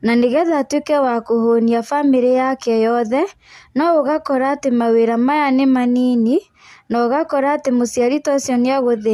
na nĩgetha atuĩke wa kũhũnia bamĩrĩ yake yothe. No ũgakora atĩ mawĩra maya nĩ manini na ũgakora atĩ mũciari ta ũcio nĩ